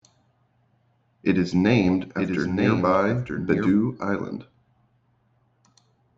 It is named after nearby Bedout Island.